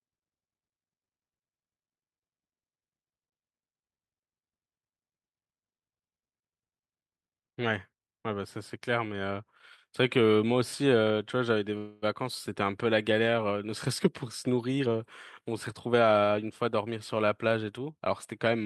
ouais, ouais, bah ça c'est clair. Mais euh, c'est vrai que moi aussi, euh, tu vois, j'avais des vacances, où c'était un peu la galère, euh, ne serait-ce que pour se nourrir. euh, on s'est retrouvé à une fois dormir sur la plage et tout. Alors c'était quand même